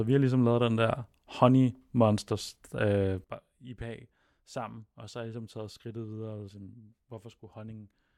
vi har ligesom lavet den der Honey Monsters øh, IPA sammen, og så har jeg ligesom taget skridtet videre, og sådan, hvorfor skulle honning